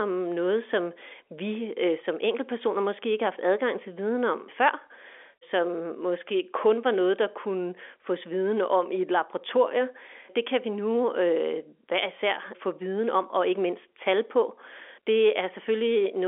om noget, som vi øh, som enkeltpersoner måske ikke har haft adgang til viden om før som måske kun var noget, der kunne fås viden om i et laboratorium. Det kan vi nu øh, hver især få viden om, og ikke mindst tal på. Det er selvfølgelig